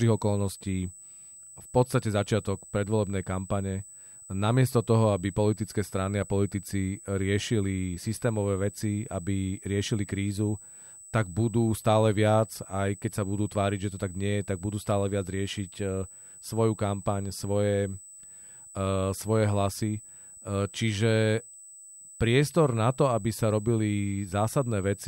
okolností v podstate začiatok predvolebnej kampane. Namiesto toho, aby politické strany a politici riešili systémové veci, aby riešili krízu, tak budú stále viac, aj keď sa budú tváriť, že to tak nie je, tak budú stále viac riešiť e, svoju kampaň, svoje, e, svoje hlasy. E, čiže priestor na to, aby sa robili zásadné veci,